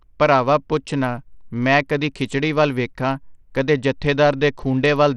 ਭਰਾਵਾ ਪੁੱਛ ਨਾ, ਮੈਂ ਕਦੀ ਖਿਚੜੀ ਵੱਲ ਵੇਖਾਂ ਕਦੇ ਜਥੇਦਾਰ ਦੇ ਖੂੰਡੇ ਵਲ